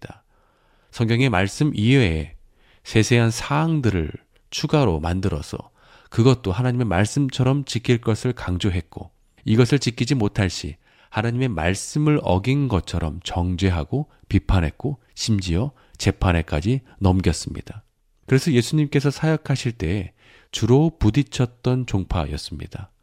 성경의 말씀 이외에 세세한 사항들을 추가로 만들어서 그것도 하나님의 말씀처럼 지킬 것을 강조했고 이것을 지키지 못할 시 하나님의 말씀을 어긴 것처럼 정죄하고 비판했고 심지어 재판에까지 넘겼습니다. 그래서 예수님께서 사역하실 때에 주로 부딪혔던 종파였습니다.